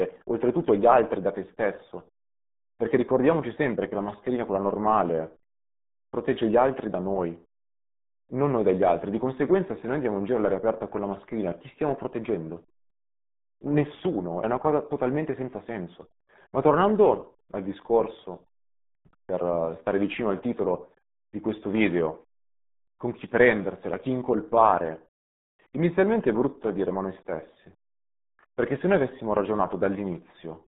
oltretutto gli altri da te stesso. Perché ricordiamoci sempre che la mascherina, quella normale, protegge gli altri da noi, non noi dagli altri. Di conseguenza, se noi andiamo in giro all'aria aperta con la mascherina, chi stiamo proteggendo? Nessuno, è una cosa totalmente senza senso. Ma tornando al discorso, per eh, stare vicino al titolo di questo video, con chi prendersela, chi incolpare, inizialmente è brutto da dire ma noi stessi, perché se noi avessimo ragionato dall'inizio